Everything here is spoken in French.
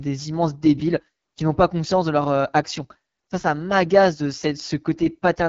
des immenses débiles qui n'ont pas conscience de leur euh, action. Ça, ça m'agace de ce côté paternalisme,